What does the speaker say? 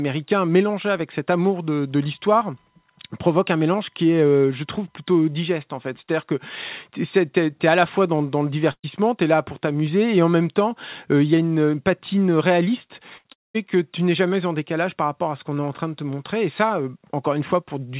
américain mélangé avec cet amour de l'histoire provoque un mélange qui est, euh, je trouve, plutôt digeste en fait. C'est-à-dire que t'es à la fois dans, le divertissement, t'es là pour t'amuser et en même temps, euh, il y a une patine réaliste qui que tu n'es jamais en décalage par rapport à ce qu'on est en train de te montrer. Et ça, euh, encore une fois, pour du